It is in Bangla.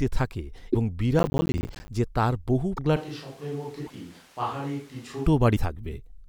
থাকে এবং বীরা বলে যে, তার বহু পাগলাটে স্বপ্নের মধ্যে একটি, পাহাড়ে একটি ছোট বাড়ি থাকবে।